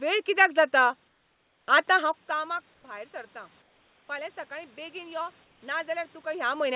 वेळ कित्याक जाता ? आतां हांव कामाक भायर सरता! फाल्यां सकाळीं बेगीन यो ना जाल्यार तुका ह्या म्हयन्याचें